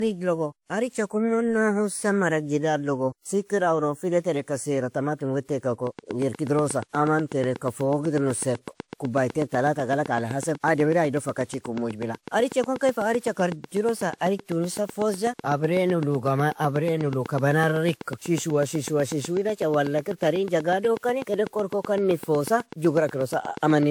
arij logo, aricha kumuna husan marag jidad logo, sikir awro? File tereka saira, tamatim weteka wierk idrosa, aman tereka fog idir, nose kub كبايتين تلاتة galaka, علي حسب ademiree aido fa kachiku mujbila, aricha kunkaig, fa aricha karjirosa, arij tugnig safa osja, abree nuluga, man abree nulu kaba narrikka, shishuwa shishuwa shishuw idacha, wala kir tariin jagado kani kedeka orko kani nefosa, jugra kirosa, a amaniye